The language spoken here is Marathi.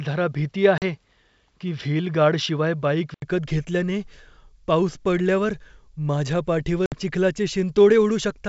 जरा भीती आहे की, व्हील गार्डशिवाय बाइक विकत घेतल्याने पाऊस पडल्यावर माझ्या पाठीवर चिखलाचे शिंतोडे उडू शकतात.